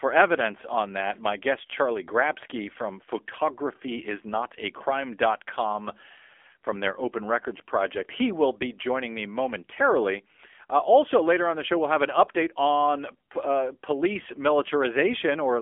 for evidence on that, my guest Charlie Grapski from photographyisnotacrime.com from their Open Records Project, he will be joining me momentarily. Uh, also, later on the show, we'll have an update on p- uh, police militarization, or at